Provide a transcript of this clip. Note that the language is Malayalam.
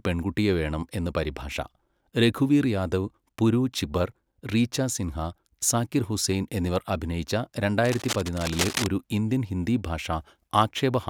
പെൺകുട്ടിയെ വേണം എന്ന് പരിഭാഷ, രഘുവീർ യാദവ്, പുരു ചിബ്ബർ, റീച്ച സിൻഹ, സാക്കിർ ഹുസൈൻ എന്നിവർ അഭിനയിച്ച രണ്ടായിരത്തി പതിനാലിലെ ഒരു ഇന്ത്യൻ ഹിന്ദി ഭാഷാ